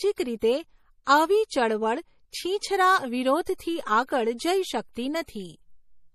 રીતે આવી ચળવળ છીંછરા વિરોધથી આગળ જઈ શકતી નથી.